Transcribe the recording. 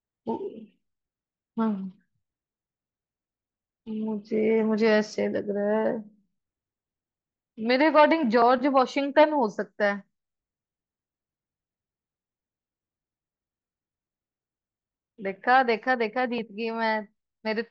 उ- हाँ मुझे मुझे ऐसे लग रहा है मेरे अकॉर्डिंग जॉर्ज वॉशिंगटन हो सकता है देखा देखा देखा जीत गई मैं मेरे